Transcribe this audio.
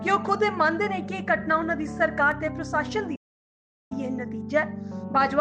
ਕਿ ਉਹ ਖੁਦ ਮੰਨਦੇ ਨੇ ਕਿ ਇਹ ਘਟਨਾ ਉਹਨਾਂ ਦੀ ਸਰਕਾਰ ਤੇ ਪ੍ਰਸ਼ਾਸਨ ਦੀ ਹੀ ਇਹ ਨਤੀਜਾ ਹੈ ਬਾਜਵਾ